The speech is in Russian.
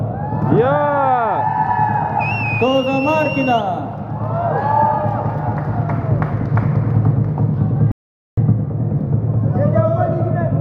Я! Кто за Маркина?